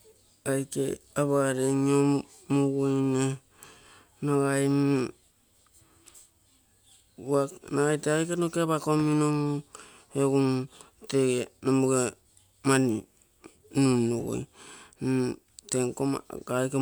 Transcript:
Aike apagarei in-iomuguine agai tee aike noke apakomino mu egu tee nomoge mani nunnugui. Tee nkomma aike